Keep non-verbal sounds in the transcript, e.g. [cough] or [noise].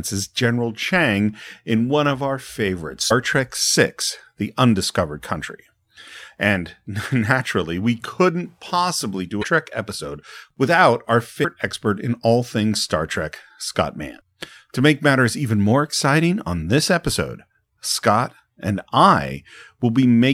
as General Chang in one of our favorites, Star Trek VI The Undiscovered Country. And [laughs] naturally, we couldn't possibly do Trek episode without our favorite expert in all things Star Trek, Scott Mantz. To make matters even more exciting on this episode, Scott and I will be